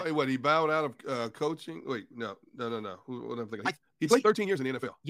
What he bowed out of uh, coaching? Wait, no, no, no, no. Who, what I'm thinking? He, I, he played he, 13 years in the NFL. Yeah,